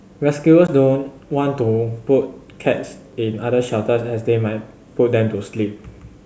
rescuers don't want to put cats in other shelters as they might put them to sleep